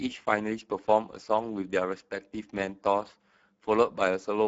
each finalist perform a song with their respective mentors followed by a solo